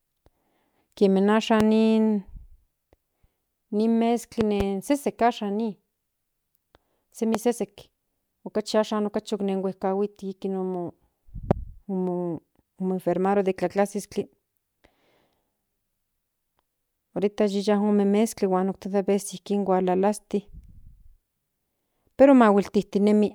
Kieme ashan nin mezkli nen sesek ahan nin semi sesek okachi ashan kachin nen huejkahuiti kin momo enfermaro de tlatlazistli ahoriata yiuya ome mezkli huan hualalastli pero mah7uiltintinemi